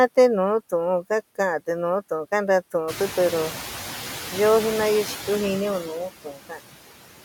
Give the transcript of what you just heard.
maátɨ nu tuún ka ka'antɨ, nuú tuún ka ntatuúntɨ pero yo jina'ayo chi tu jin'ió nu tuún kaántɨ.